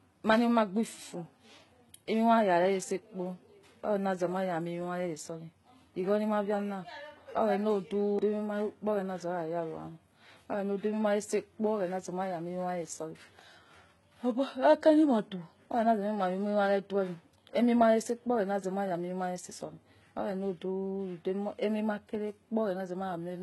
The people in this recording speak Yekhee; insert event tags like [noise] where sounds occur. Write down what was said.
mama lima gbefufu aime zare itsese oi iregho lima yama oghena odu aime ma oukpo oghena zoya yaro yama oghena odu aime ina itse kpo oghena ma mie me mare itse ai [noise] akakha lima du oghena zema mie ma re itse ai oghena odu aime ma kere okpo maha mai